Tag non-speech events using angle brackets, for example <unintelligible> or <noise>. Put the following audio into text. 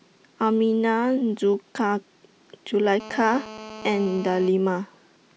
Aminah <unintelligible> Zulaikha and Delima